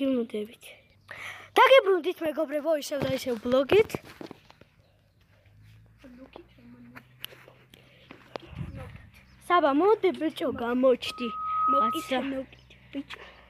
დაგიმუნდებით. დაგიბრუნდით მეგობრებო, ისევ და ისევ ბლოგით. საბა მოდი ბიჭო გამოჩდი. მოკითხე მოკითხე ბიჭო